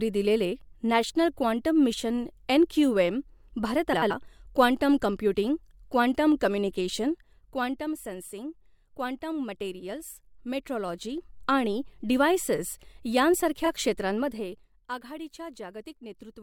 दिलेले national quantum mission NQM भारताला quantum computing, quantum communication, quantum sensing, quantum materials, metrology आणि devices यांसारख्या क्षेत्रांमध्ये आघाडीच्या जागतिक